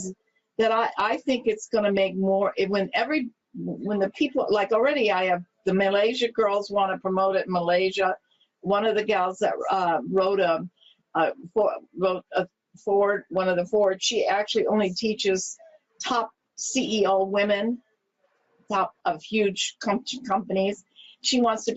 that I I think it's going to make more when every when the people like already I have the Malaysia girls want to promote it in Malaysia. One of the gals that uh, wrote a um, uh, for, wrote a uh, Ford, one of the Ford, she actually only teaches top CEO women top of huge com- companies. She wants to